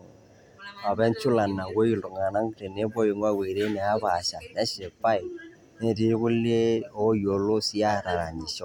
apa enchula napuoi iltunganak tenepuo iwuejitin neepaasha ,neshipae , netii kulie oyiolo si ataranyisho